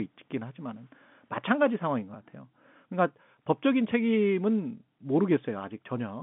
있긴 하지만은 마찬가지 상황인 것 같아요. 그러니까 법적인 책임은 모르겠어요. 아직 전혀.